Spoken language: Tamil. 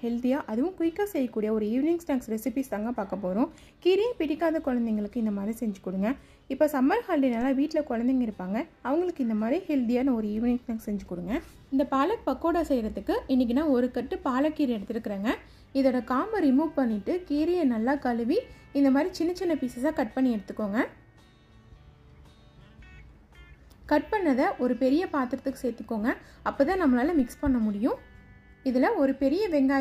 ஹெல்த்தியாக அதுவும் குயிக்காக செய்யக்கூடிய ஒரு ஈவினிங் ஸ்நாக்ஸ் ரெசிபிஸ் தாங்க பார்க்க போகிறோம் கீரையை பிடிக்காத குழந்தைங்களுக்கு இந்த மாதிரி செஞ்சு கொடுங்க இப்போ சம்மர் ஹாலிடேனால வீட்டில் குழந்தைங்க இருப்பாங்க அவங்களுக்கு இந்த மாதிரி ஹெல்த்தியான ஒரு ஈவினிங் ஸ்நாக்ஸ் செஞ்சு கொடுங்க இந்த பாலக் பக்கோடா செய்கிறதுக்கு இன்றைக்கி நான் ஒரு கட்டு பாலக்கீரை எடுத்துருக்குறேங்க இதோட காம்பை ரிமூவ் பண்ணிவிட்டு கீரையை நல்லா கழுவி இந்த மாதிரி சின்ன சின்ன பீசஸாக கட் பண்ணி எடுத்துக்கோங்க கட் பண்ணதை ஒரு பெரிய பாத்திரத்துக்கு சேர்த்துக்கோங்க அப்போ தான் நம்மளால் மிக்ஸ் பண்ண முடியும் இதில் ஒரு பெரிய வெங்காயத்தை